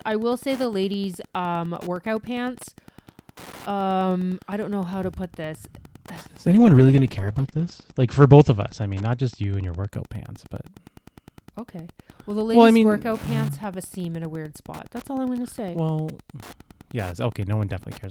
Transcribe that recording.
I will say the ladies' um, workout pants. Um, I don't know how to put this. Is anyone really going to care about this? Like for both of us, I mean, not just you and your workout pants, but okay. Well, the ladies' well, I mean, workout uh, pants have a seam in a weird spot. That's all I'm going to say. Well, yeah, okay. No one definitely cares